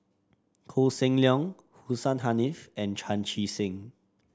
Koh Seng Leong Hussein Haniff and Chan Chee Seng